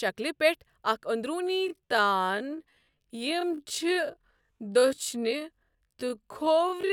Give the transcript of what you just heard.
شَکلہٕ پؠٹھ اَکھ اۆنٛدروٗنی تان یِم چھِ دۄچھنہٕ تہٕ کھووُرِ